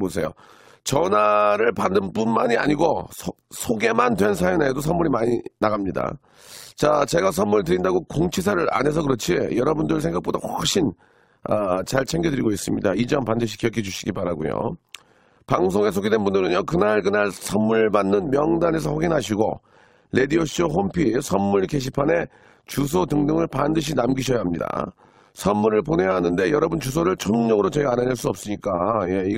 보세요. 전화를 받은 뿐만이 아니고 소, 개만된 사연에도 선물이 많이 나갑니다. 자, 제가 선물 드린다고 공치사를 안 해서 그렇지 여러분들 생각보다 훨씬 아, 잘 챙겨드리고 있습니다. 이 점 반드시 기억해 주시기 바라고요. 방송에 소개된 분들은요 그날 그날 선물 받는 명단에서 확인하시고 레디오쇼 홈피 선물 게시판에 주소 등등을 반드시 남기셔야 합니다. 선물을 보내야 하는데 여러분 주소를 초능력으로 저희가 알아수 없으니까 예,